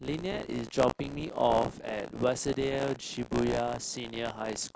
lynnette is dropping me off at Waseda Shibuya Senior High